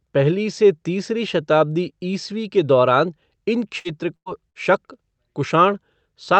पहली से तीसरी शताब्दी ईस्वी के दौरान इन क्षेत्र को शक, कुषाण,